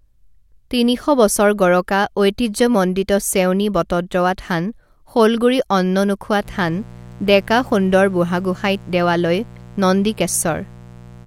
তিনিশ বছৰ গৰকা ঐতিহ্য মণ্ডিত চেউনী বটদ্ৰৱা থান শলগুৰি অন্ন নোখোৱা থান ডেকা সুন্দৰ বুঢ়াগোসাঁই দেৱালয় নন্দিকেশ্বৰ